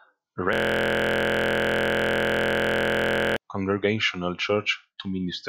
Raymond Congregational Church to minister